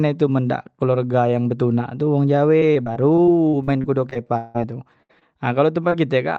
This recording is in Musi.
he tu men dak keluarga yang betunak tu wong jawe baru maen kudo kepang me tu, ha kalo tempat kite he kak